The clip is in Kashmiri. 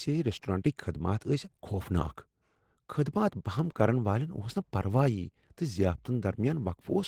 باسییہِ ریسٹورینٹٕكۍ خدمات ٲسۍ خوفناک۔ خدمات بہم كرن والین اوس نہ پروایی تہٕ ضِیافتن درمیان وقفہٕ اوس